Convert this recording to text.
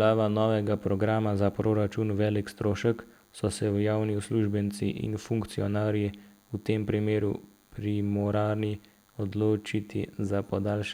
izdelava novega programa za proračun velik strošek, so se javni uslužbenci in funkcionarji v tem primeru primorani odločiti za podaljšanje